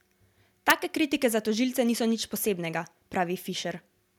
Take kritike za tožilce niso nič posebnega, pravi Fišer.